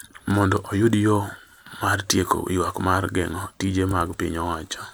mondo oyud yo mar tieko ywak mar geng’o tije mag piny owacho.